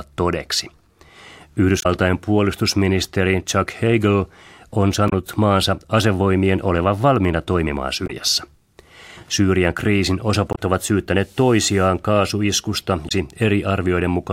todeksi. Yhdysvaltain puolustusministeri Chuck Hagel on sanonut maansa asevoimien olevan valmiina toimimaan Syyriassa. Syyrian kriisin osapuolet ovat syyttäneet toisiaan kaasuiskusta, surmasi eri arvioiden mukaan